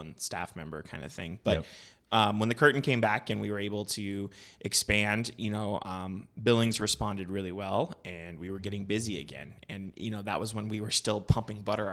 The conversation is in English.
one staff member kind of thing. But yep um, when the curtain came back and we were able to expand, you know, um, Billings responded really well and we were getting busy again. And, you know, that was when we were still pumping butter